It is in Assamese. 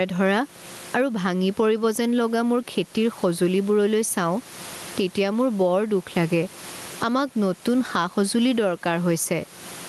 ধৰা আৰু ভাঙি পৰিব যেন লগা মোৰ খেতিৰ সঁজুলিবোৰলৈ চাওঁ তেতিয়া মোৰ বৰ দুখ লাগে। আমাক নতুন সা সঁজুলিৰ দৰকাৰ হৈছে।